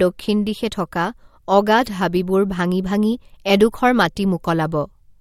দক্ষিণ দিশে থকা অগাধ হাবিবোৰ ভাঙি ভাঙি এডোখৰ মাটি মোকলাব